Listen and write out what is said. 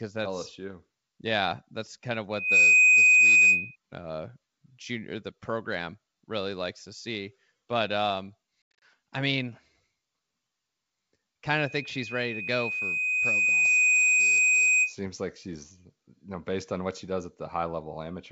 because that's LSU. Yeah, that's kind of what the the Sweden uh, junior the program really likes to see. But um, I mean, kind of think she's ready to go for pro golf. Seriously, seems like she's you know based on what she does at the high level amateur